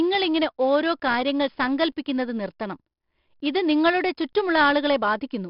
നിങ്ങൾ ഇങ്ങനെ ഓരോ കാര്യങ്ങൾ സങ്കൽപ്പിക്കുന്നത് നിർത്തണം. ഇത് നിങ്ങളുടെ ചുറ്റുമുള്ള ആളുകളെ ബാധിക്കുന്നു.